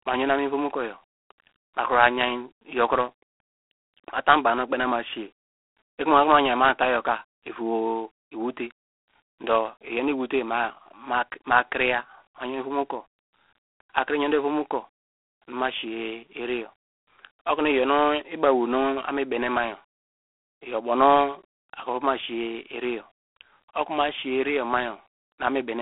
made yon amin mu vom okur mada yikro mata baw nu ikpen oko masiye ekre nu ogbanke okonu ayi va mata yorka yor ma kriya ma yonde muivon ukur akri yoride movon ukur nu ma siye iri yor okono iyor nu ima wo nu mibene mayor iyo ubonu akro vama siye iroyo okonu ma siye iriyo mayor.